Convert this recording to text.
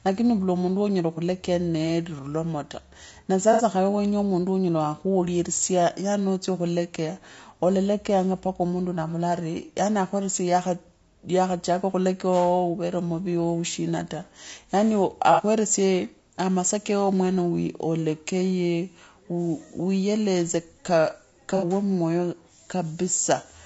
lakini uvula mundu unyala wa khuririsya yaani notsya khulekeya olalakanyanga mpaka mundu wuuno ovola ari yaani yakhweresiye yakhachaka ooh uvere muui ooh shina ta, yaani akhweresye amasaakewe omwene olekeye, uu uideze kama kawe mmoyo kabisa,